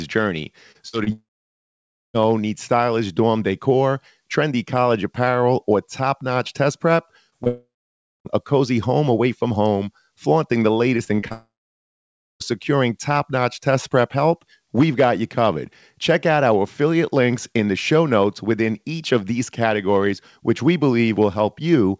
journey. So, do know need stylish dorm decor, trendy college apparel, or top notch test prep, whether a cozy home away from home, flaunting the latest in college securing top notch test prep help, we've got you covered. Check out our affiliate links in the show notes within each of these categories, which we believe will help you,